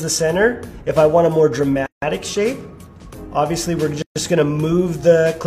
the center. If I want a more dramatic shape, Obviously, we're just gonna move the